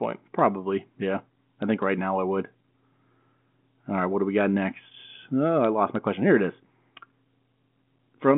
point. Probably, yeah. I think right now I would. All right, what do we got next? Oh, I lost my question. Here it is. From